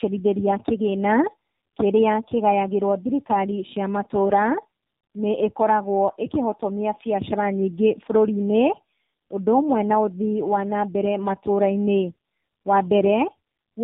yacerithĩria kĩgĩna kĩrĩa kĩgayagĩrwo thirikari cia matũra, nĩĩkoragwo ĩkĩhotomia biacara nyingĩ bũrũri-inĩ, ũndũ ũmwe na ũthii wa na mbere matũra-inĩ. Wa mbere,